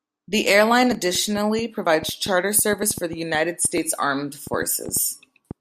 The airline additionally provides charter service for the United States Armed Forces.